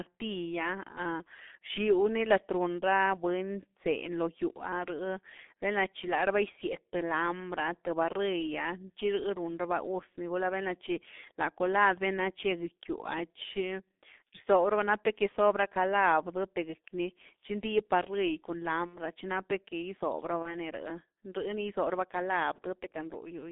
martill’a rxiu ni lat run ra buny zeny, lo gyu ah rh val’na tchi laraba gisiet th lambr’a th varill’a tchi rh run raba gus ni gulá val´na tchi la culad vaná che gëcky gyw ah tchi rzob raba, nap ni que zob ra calab dëthe gëcky ni tchi ndib varill cun lambr ah tchi nap ni que gizob raba ni rh rh ni gysob raba calav dëthe can ru gyw